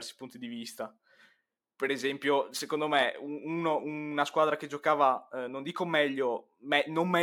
punti di vista. Per esempio, secondo me, uno, una squadra che giocava, eh, non dico meglio, me, non